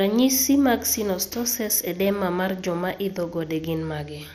Ranyisi mag synostoses edema mar joma idho gode gin mage?